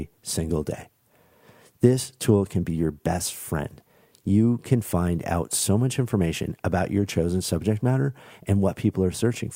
single day. This tool can be your best friend. You can find out so much information about your chosen subject matter and what people are searching